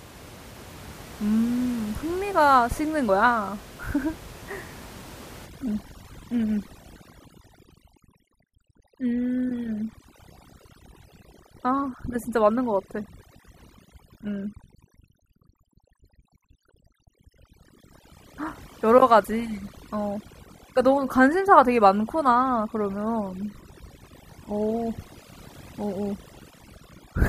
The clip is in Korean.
음. 흥미가 식는 거야? 음, 음, 음. 음. 아, 근데 진짜 맞는 것 같아. 음, 여러 가지. 어. 그러니까 너는 관심사가 되게 많구나, 그러면. 오, 오, 오.